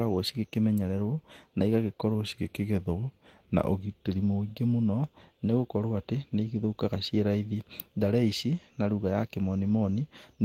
cigĩkĩmenyererwo na igagĩkorwo cigĩkĩgethwo na ũgĩtĩri mũingĩ mũno nĩ gũkorwo atĩ nĩ igĩthũkaga ci raithi. Ndare ici na rugha ya kimonimoni,